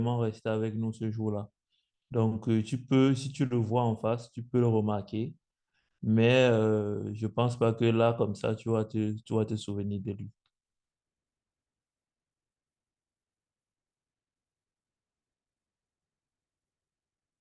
resté avec nous ce jour-là. Donc, euh, tu peux, si tu le vois en face, tu peux le remarquer. Mais euh, je pense pas que là, comme ça, tu vas te, tu vas te souvenir de lui.